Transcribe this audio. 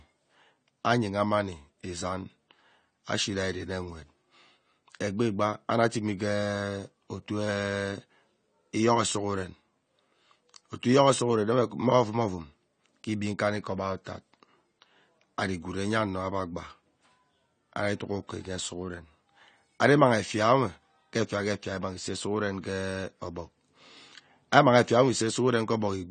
anyiha mani izaan ishi rai rene nwet egbi igbaa ana temi gheee otu eee iyogho sughuren otu iyoghor sughuren we ee mmo ovum ovum ke igbee ukanika ughao otad ari gwood, enya-ano ava agba ari duk ukor enye sughuren ari nunang efia enwe ke fia kefia immag i isee sughuren gheee ogbog ammenghi efia nwe asee sughuren ke ogbog